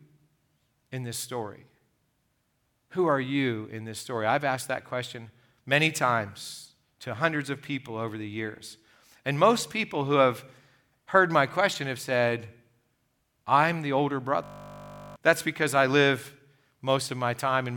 in this story? Who are you in this story? I've asked that question many times to hundreds of people over the years. And most people who have heard my question have said, I'm the older brother. That's because I live most of my time and